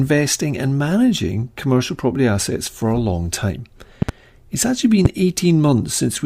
investing, and managing commercial property assets for a long time. It's actually been 18 months since